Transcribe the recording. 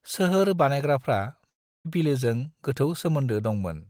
सोहोर बानायग्राफ्रा बिलोजों गोथौ सोमोन्दो दंमोन।